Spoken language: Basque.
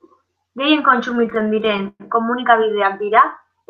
Gehien kontsumitzen diren komunikabideak dira